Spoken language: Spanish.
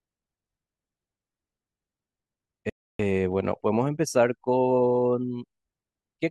Eh, bueno, podemos empezar con ¿qué